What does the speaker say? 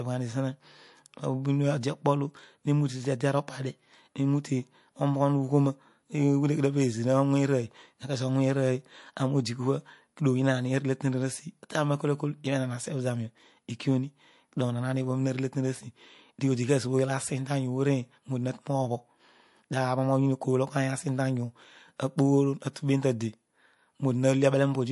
nasebhgha ni zima ediokpolo menute tediaropadi. emute mrooghon mugho̠no̠ kedio pezira awony arooy ezor awony arooy arol odi kia kedio onyi ani arele aten aruasi tah arol ma kool nakool uenaan asebh zarol obho ikiomi kedi onon amobhor arele owuasi odioikezobooy olo asin tayu orein modi matu roobho kedio aban onyi okol okany asin tayuobho agborom atuben tade modi ale abele podi